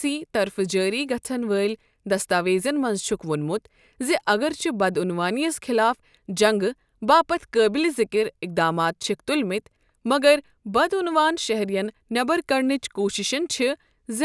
طرفہٕ جٲری گژھَن وٲلۍ دستاویزَن منٛز چھُکھ وونمُت زِ اگرچہِ بدعنوٲنیَس خلاف جنگہٕ باپتھ قٲبلِ ذِکِر اقدامات چھِکھ تُلمٕتۍ، مگر بدعنوان شہریَن نٮ۪بَر کڑنٕچ کوٗششَن چھِ